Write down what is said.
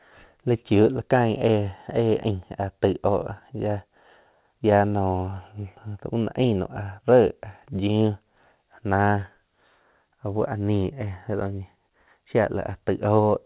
líh chiug la cain éh aing áh taig oh yia no báh nah ain nou ré, yiu, náh, auh áh níh éh do ñi shiah láh taig oh buoh